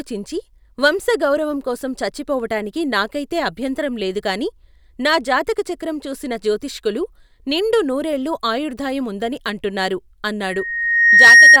ఆలోచించి, వంశ గౌరవంకోసం చచ్చిపోవటానికి నాకైతే అభ్యంతరం లేదుగాని, నాజాతకచక్రం చూసిన జ్యోతిష్కులు నిండు నూరెళ్ళు ఆయుర్ధాయం ఉందని అంటున్నారు, అన్నాడు. జాతకాలను